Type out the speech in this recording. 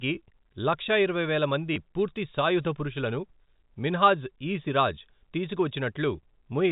లక్షా ఇరవై వేల మంది పూర్తి సాయుధ పురుషులను మిన్హాజ్ ఇ సిరాజ్ తీసుకువచ్చినట్లు